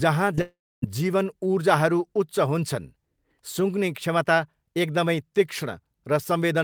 जहाँजहाँ जीवन ऊर्जाहरू उच्च हुन्छन् सुँघ्ने क्षमता एकदमै तीक्ष्ण र संवेदनशील